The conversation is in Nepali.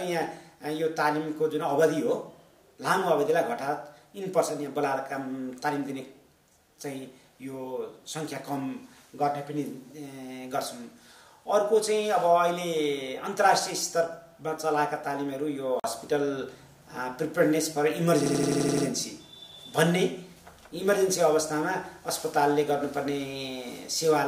अनि यहाँ यो तालिमको जुन अवधि हो लामो अवधिलाई घटा इन पर्सन यहाँ बोलाएर काम तालिम दिने चाहिँ यो सङ्ख्या कम गर्ने पनि गर्छौँ अर्को चाहिँ अब अहिले अन्तर्राष्ट्रिय स्तरमा चलाएका तालिमहरू यो हस्पिटल प्रिपेयरनेस फर इमर्जेन्सी भन्ने इमर्जेन्सी अवस्थामा अस्पतालले गर्नुपर्ने सेवालाई